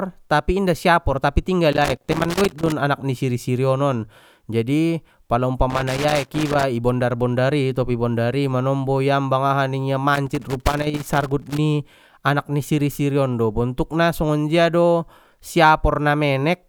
tapi inda siapor tapi tinggal di aek tai mandoit don anak ni siri sirion on jadi pala umpama na i aek iba i bondar bondar i topi ni bondar i manombo iambang aha ningia mancit rupana i sargut anak ni siri siri on do bontukna songonjia do siapor na menek